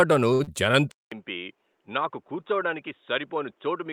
ఆటోను జనంతో నింపి, నాకు కూర్చోవడానికి సరిపోని చోటు మిగిల్చాడని